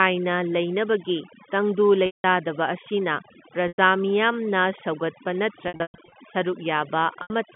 ꯇꯣꯈꯥꯏꯅ ꯂꯩꯅꯕꯒꯤ ꯇꯪꯗꯨ ꯂꯩꯇꯥꯗꯕ ꯑꯁꯤꯅ ꯄ꯭ꯔꯥꯖ ꯃꯤꯌꯥꯝꯅ ꯁꯧꯒꯠꯄ ꯅꯠꯇ꯭ꯔꯒ ꯁꯔꯨꯛ ꯌꯥꯕ ꯑꯃꯇ